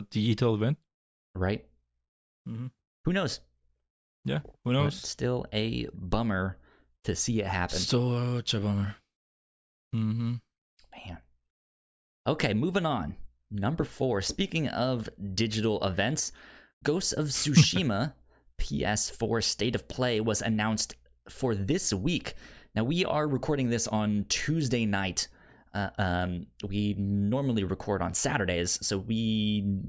digital event. Right. Mm-hmm. Who knows? Yeah, who knows? But still a bummer to see it happen. Such a bummer. Mm-hmm. Man. Okay, moving on. Number four. Speaking of digital events, Ghosts of Tsushima PS4 State of Play was announced for this week. Now we are recording this on Tuesday night uh, um, we normally record on Saturdays, so we